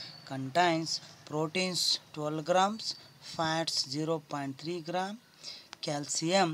contains proteins 12 grams, fats 0.3 gram, calcium